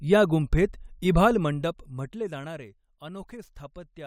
या गुंफेत इभाल मंडप म्हटले जाणारे अनोखे स्थापत्य